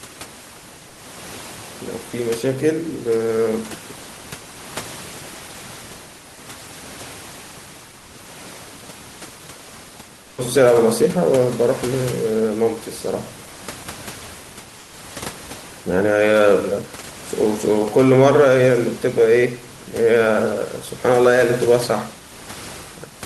لو في مشاكل آه، بص لو نصيحة بروح لمامتي الصراحة يعني هي وكل مرة هي اللي بتبقى ايه يعني هي سبحان الله هي اللي بتبقى صح